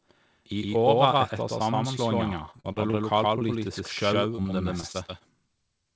I åra etter samanslåinga var det lokalpolitisk sjau om det meste.